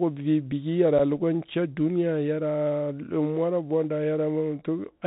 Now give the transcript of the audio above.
kwa vir biki yara lukwa tcha duniya ya ra mwara a bwada, yara mwa